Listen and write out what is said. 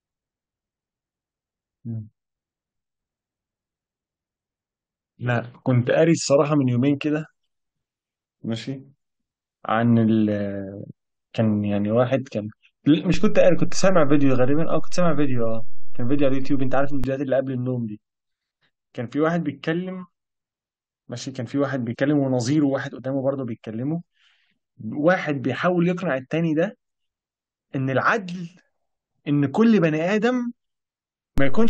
مم. لا كنت قاري الصراحة من يومين كده ماشي عن ال كان يعني واحد كان لا، مش كنت قاري كنت سامع فيديو غالبا اه كنت سامع فيديو اه كان فيديو على اليوتيوب انت عارف الفيديوهات اللي قبل النوم دي كان في واحد بيتكلم ماشي كان في واحد بيتكلم ونظيره واحد قدامه برضه بيتكلموا واحد بيحاول يقنع التاني ده ان العدل ان كل بني ادم ما يكونش